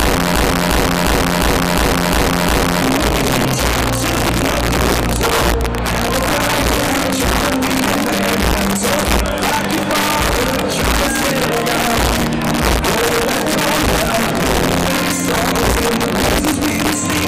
and the reasons we